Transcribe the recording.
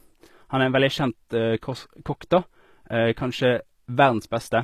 Han er en veldig kjent kos kokk, da, kanskje verdens beste.